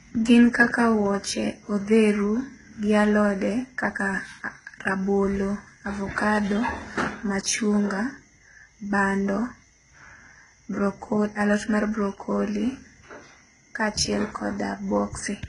Gin kaka wuoche, odheru, gi alode kaka rabolo, avocado, machunga, bando, brocoli alot mar brocoli, kaachiel kod boxi.